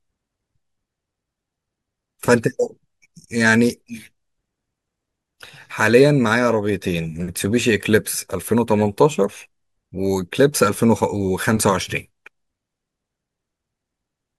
فأنت يعني حاليا معايا عربيتين ميتسوبيشي إكليبس 2018 وإكليبس 2025